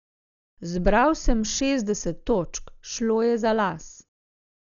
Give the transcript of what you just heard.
Zbral sem šestdeset točk, šlo je za las.